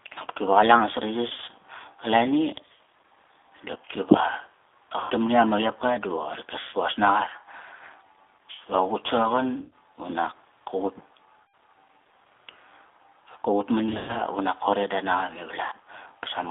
Opki va qala anga sarai yas kalani di opki va qa dam ni yak ama qepka di va qa rakesagos naqa, va qa qut saqaqan unak ka qut, ka qut mani qa unak koreda naqa me valam ba samak